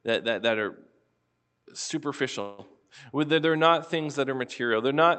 that, that, that are superficial. They're not things that are material. They're not